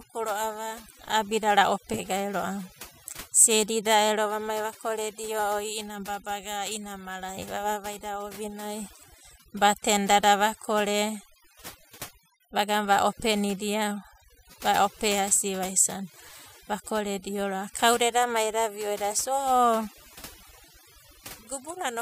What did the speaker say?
inoku ro'ava, a'abida ro'a a opegae ro'ava, siedida ero vamai va koredio o i'ina babaga, i'ina mara'i, va vaida ovinai baten dada vakore, vagana va openidia, va opeasi vaisa vakoredio kauda eda mai eda vi'o sia o gubunana